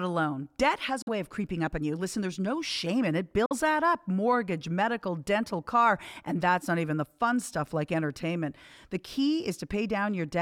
alone. Debt has way of creeping up on you. Listen, there's no shame in it. Bills add up mortgage, medical, dental, car, and that's not even the fun stuff like entertainment. The key is to pay down your